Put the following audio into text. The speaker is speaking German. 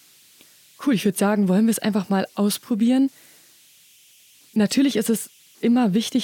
Cool, ich würde sagen, wollen wir es einfach mal ausprobieren. Natürlich ist es immer wichtig,